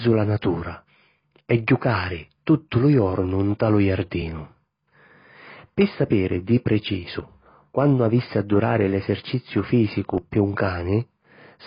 la natura e jucari tuttu lu jornu nta lu jardinu. Pi sapiri di precisu quantu avissi a durari l'eserciziu fìsicu pi un cani,